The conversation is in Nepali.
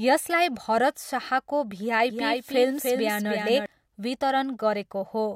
यसलाई भरत शाहको भिआइपी फिल्म्स ब्यानरले वितरण गरेको हो।